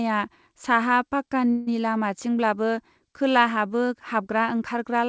साहा फाक्कानि लामाथिंब्लाबो खोलाहाबो हाबग्रा ओंखारग्रा